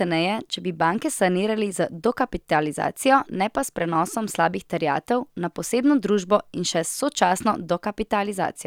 ceneje, če bi banke sanirali z dokapitalizacijo, ne pa s prenosom slabih terjatev na posebno družbo in še s sočasno dokapitalizacijo.